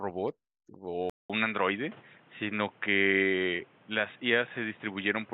robot o un androide, sino que las IA se distribuyeron por